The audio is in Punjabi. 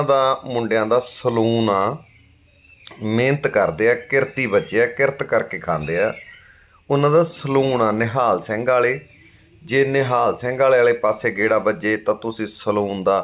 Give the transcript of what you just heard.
ਦਾ ਮੁੰਡਿਆਂ ਦਾ ਸਲੂਨ ਆ ਮਿਹਨਤ ਕਰਦੇ ਆ ਕਿਰਤੀ ਬੱਚੇ ਆ ਕਿਰਤ ਕਰਕੇ ਖਾਂਦੇ ਆ ਉਹਨਾਂ ਦਾ ਸਲੂਨ ਆ ਨਿਹਾਲ ਸਿੰਘ ਵਾਲੇ ਜੇ ਨਿਹਾਲ ਸਿੰਘ ਵਾਲੇ ਵਾਲੇ ਪਾਸੇ ਗੇੜਾ ਵੱਜੇ ਤਾਂ ਤੁਸੀਂ ਸਲੂਨ ਦਾ